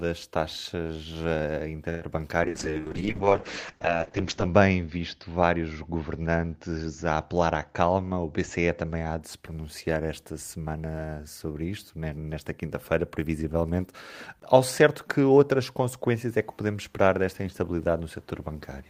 das taxas uh, interbancárias, a Euribor. Uh, temos também visto vários governantes a apelar à calma. O BCE também há de se pronunciar esta semana sobre isto, né? nesta quinta-feira, previsivelmente. Ao certo, que outras consequências é que podemos esperar desta instabilidade no setor bancário,